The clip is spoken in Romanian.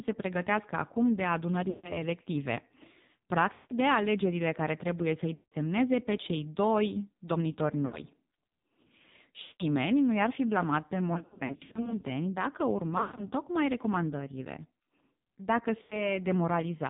se pregătească acum de adunările elective, practic de alegerile care trebuie să-i desemneze pe cei doi domnitori noi. Și nimeni nu i-ar fi blamat pe moldoveni și pe munteni dacă urmau în tocmai recomandările, dacă demoralizau.